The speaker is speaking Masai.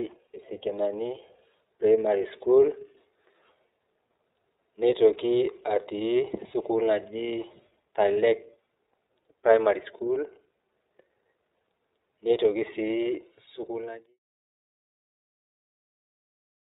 sekenani primary school nitoki atio school naji talek primary school nitoki sii atii school naji nkoilale